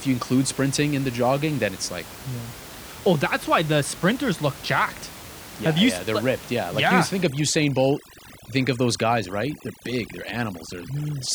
if you include sprinting in the jogging, then it's like yeah. Oh, that's why the sprinters look jacked. Yeah, Have you yeah, they're ripped. Yeah, like yeah. you think of Usain Bolt you think of those guys, right? They're big, they're animals, they're mm-hmm.